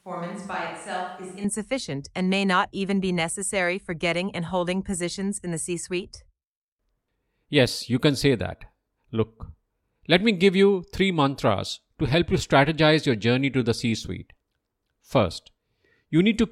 performance by itself is insufficient and may not even be necessary for getting and holding positions in the C suite? Yes, you can say that. Look, let me give you three mantras to help you strategize your journey to the C suite. First, you need to